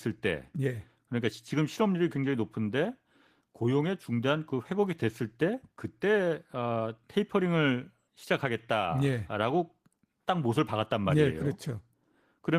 있을 때 예. 그러니까 지금 실업률이 굉장히 높은데 고용에 중대한 그 회복이 됐을 때 그때 어, 테이퍼링을 시작하겠다라고 예. 딱 못을 박았단 말이에요. 예, 그렇죠. 그러면